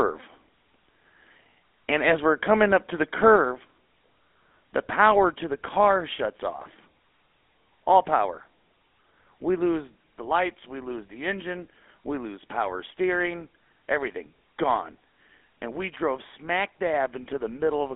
And as we're coming up to the curve, the power to the car shuts off. All power. We lose the lights, we lose the engine, we lose power steering, everything gone. And we drove smack dab into the middle of a